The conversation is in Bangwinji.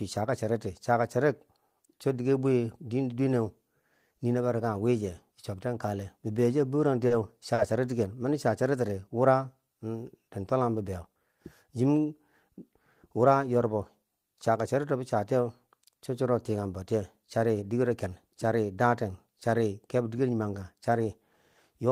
chaka chariti, chaka charik cho dige bwi diye dwene nina bare kangh wiche chi chobten kale bibeiyo chiya borangtiyeu cha chariti ken, ma chi cha charitiri wura tin twalanghum bibeiyo yim wura yorbo, chaka charito bo chatiye cho chiro tikan bo tiye, chari digero ken, chari daten, chari kebo diger nyimangka chari